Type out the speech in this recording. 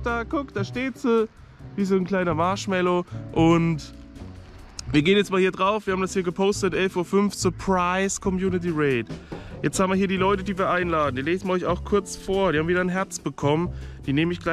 da, guck, da steht sie, wie so ein kleiner Marshmallow. Und wir gehen jetzt mal hier drauf, wir haben das hier gepostet, 11.05 Uhr, Surprise Community Raid. Jetzt haben wir hier die Leute, die wir einladen. Die lesen wir euch auch kurz vor. Die haben wieder ein Herz bekommen. Die nehme ich